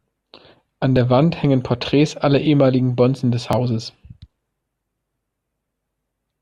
An der Wand hängen Porträts aller ehemaligen Bonzen des Hauses.